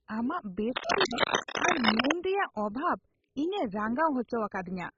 ᱟᱢᱟᱜ ᱵᱮ ᱥᱟᱹᱨᱤᱭᱟᱜ ᱟᱨ ᱢᱟᱹᱱ ᱮᱢ ᱨᱮᱭᱟᱜ ᱚᱵᱷᱟᱵ ᱤᱧᱮ ᱨᱟᱸᱜᱟᱣ ᱚᱪᱚᱣᱟᱠᱟᱫᱤᱧᱟ ᱾